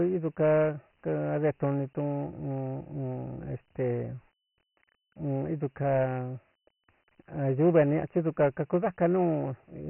ídu kaa kade tuni tún un un éste ídu kaūúvene ñaꞌcɨ duka kakudáka núu